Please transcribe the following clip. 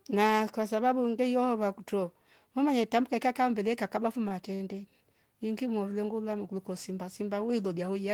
na kwasababu ngei yowawa kwa kuto mama ye tamka ikaka mbele kakaba fuma tende ingi molo ringiula likuloko simba simba wi lolia